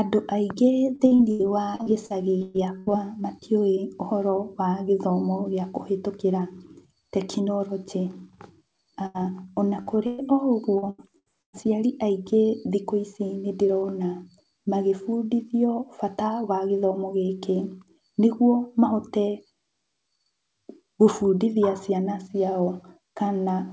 Andũ aingĩ thĩiniĩ wa gĩcagi gĩakwa matiũĩ ũhoro wa gĩthomo gĩa kũhĩtũkĩra tekinoronjĩ. Ona kũrĩ o ũguo, aciari aingĩ thikũ ici nĩndĩrona magĩbundithio bata wa gĩthomo gĩkĩ, nĩguo mahote kũbundithia ciana ciao kana